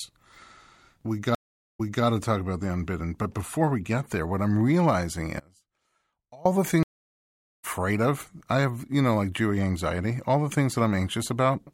we got to talk about the unbidden. But before we get there, what I'm realizing all the things afraid of. I have, you know, like Jewy anxiety. All the things that I'm anxious about.